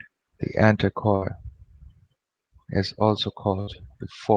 The ante-choir is also called the